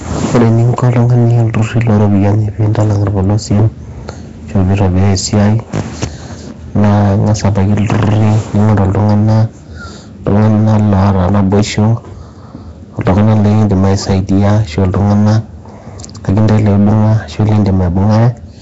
ore eninko oltung'ani ilturruri loropiyiani pintalang' irpolosien ashu pitobiraa esiai naa ing'as abaiki ilturruri ning'oru iltung'ana, iltung'ana loota naboisho iltung'ana lekindim ai saidia ashu iltung'anak akentae loibung'a ashu lindim aibung'are